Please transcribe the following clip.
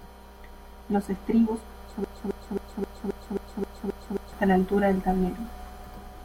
Los estribos, sobre hasta la altura del tablero.